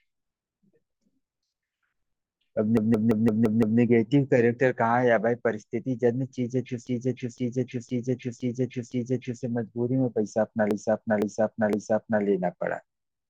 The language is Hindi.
अब निगेटिव कैरेक्टर कहाँ या भाई परिस्थिति जन्य चीज है कि उसे मजबूरी में पैसा अपना लेना पड़ा